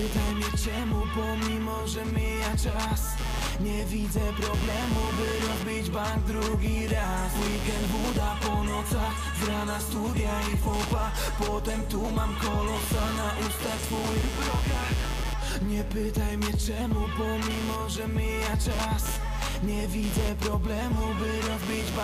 pytaj mnie czemu, pomimo że mija czas nie widzę problemu, by rozbić bank drugi raz Weekend woda po nocach, z rana studia i fopa Potem tu mam kolosa na ustach twoich brokat. Nie pytaj mnie czemu, pomimo że mija czas nie widzę problemu, by rozbić